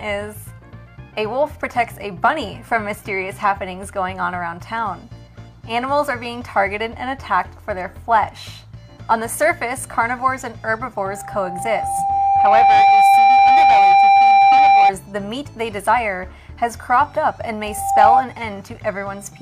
is a wolf protects a bunny from mysterious happenings going on around town. Animals are being targeted and attacked for their flesh. On the surface, carnivores and herbivores coexist. However, a seedy underbelly to feed carnivores the meat they desire has cropped up and may spell an end to everyone's